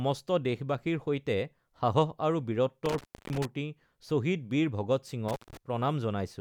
সমস্ত দেশবাসীৰ সৈতে সাহস আৰু বীৰত্বৰ প্ৰতিমূৰ্তি শ্বহীদ বীৰ ভগৎ সিঙক প্ৰণাম জনাইছো।